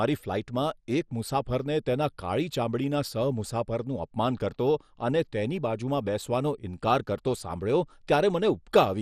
મારી ફ્લાઇટમાં એક મુસાફરને તેના કાળી ચામડીના સહ મુસાફરનું અપમાન કરતો અને તેની બાજુમાં બેસવાનો ઇન્કાર કરતો સાંભળ્યો ત્યારે મને ઉબકા આવી